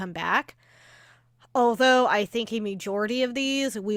come back. Although I think a majority of these we